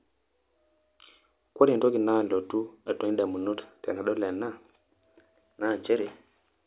Ore entoki naalotu atua indamunot tenadol ena, naa njere,